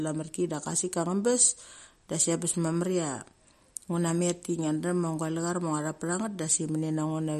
selamarki da ka sik ka nabes, de sik a bes mamar cha ngu na met de ngia drem cha gualechar ma ngothep pe cha nget de sik menem na ngo